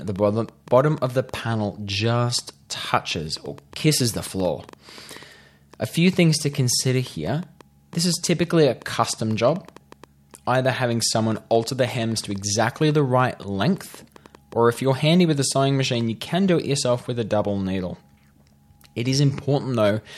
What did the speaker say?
the bottom of the panel just touches or kisses the floor. A few things to consider here. This is typically a custom job, either having someone alter the hems to exactly the right length, or if you're handy with a sewing machine, you can do it yourself with a double needle. It is important though